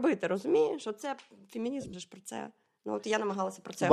робити, розумієш? що це фемінізм же ж про це. Ну от я намагалася про це Why